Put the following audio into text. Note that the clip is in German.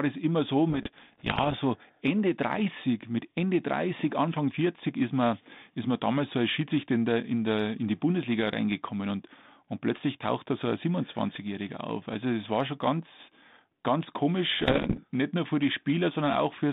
das immer so mit, ja, so Ende 30, mit Ende 30, Anfang 40 ist man, ist man damals so als Schiedsrichter in, der, in, der, in die Bundesliga reingekommen. Und, und plötzlich taucht da so ein 27-Jähriger auf. Also es war schon ganz, ganz komisch, äh, nicht nur für die Spieler, sondern auch für das